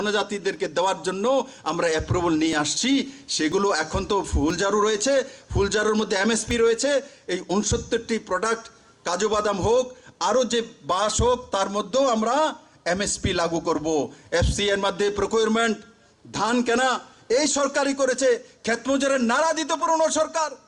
জনজাতিদেরকে দেওয়ার জন্য আমরা অ্যাপ্রুভাল নিয়ে আসছি সেগুলো এখন তো ফুলজারু রয়েছে ফুলজারুর মধ্যে এমএসপি রয়েছে এই উনসত্তরটি প্রোডাক্ট কাজু বাদাম হোক আরও যে বাস হোক তার মধ্যেও আমরা এমএসপি লাগু করব এফসি এর মধ্যে প্রকুয়ারমেন্ট ধান কেনা এই সরকারই করেছে ক্ষেতমজুরের নাড়া দিতে পুরনো সরকার